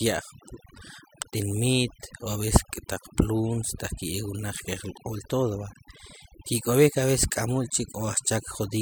tya'j ptinmit o aveces taq p lunes taq ki' b'eek wnaq klq'ul todo va, ki' k'obik a vces ki k'amul chi', k'o ajchak ju